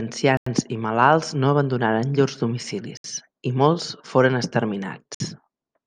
d'ancians i malalts no abandonaren llurs domicilis, i molts foren exterminats.